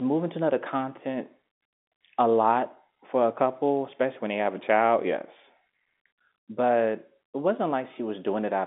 moving to another content a lot for a couple, especially when they have a child, yes. But it wasn't like she was doing it out